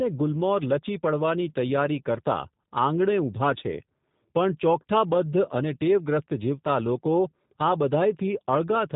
ને ગુલમોર લચી પડવાની તૈયારી કરતા, આંગણે ઊભા છે, પણ ચોકઠાબદ્ધ અને ટેવગ્રસ્ત જીવતા લોકો, આ બધાયથી અળગા